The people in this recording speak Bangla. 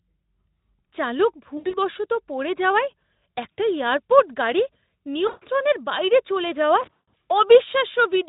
চালক ভুলবশত পড়ে যাওযায় একটা এয়ারপোর্ট গাড়ি নিয়ন্ত্রণের বাইরে চলে যাওয়ার অবিশ্বাস্য ভিডিও